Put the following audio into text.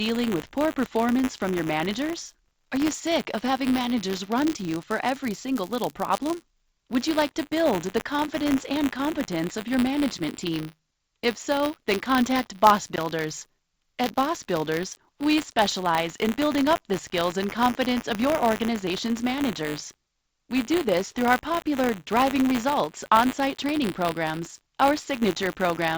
dealing with poor performance from your managers? Are you sick of having managers run to you for every single little problem? Would you like to build the confidence and competence of your management team? If so, then contact Boss Builders. At Boss Builders, we specialize in building up the skills and confidence of your organization's managers. We do this through our popular Driving Results on site training programs, our signature program,